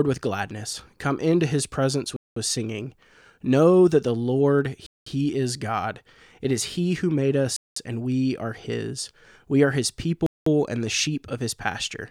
with gladness. Come into his presence with singing. Know that the Lord, he is God. It is he who made us, and we are his. We are his people and the sheep of his pasture.